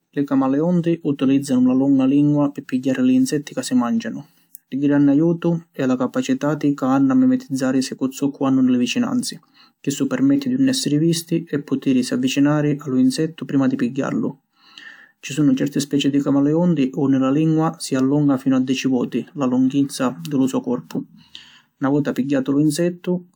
Li camaleonti utilizzanu la longa lingua pi pigghiari li insetti ca si mancianu. Di granni ajutu è la capacitati ca hannu a mimetizzarisi cu zoccu hannu ni li vicinanzi, chissu permetti di ‘un essiri visti e putirisi avvicinari a lu insettu prima di pigghiallu. Ci sunnu certi speci di camaleonti unni la lingua si allonga finu a deci vôti la lunghizza di lu so corpu. Na vota pigghiatu lu insettu,